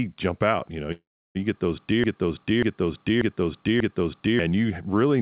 jump out. You know, you get those deer, and you really